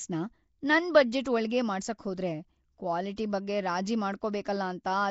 ನನ್ ಬಜೆಟ್‌ ಒಳ್ಗೇ ಮಾಡ್ಸಕ್ಹೋದ್ರೆ ಕ್ವಾಲಿಟಿ ಬಗ್ಗೆ ರಾಜಿ ಮಾಡ್ಕೋಬೇಕಲ ಅಂತ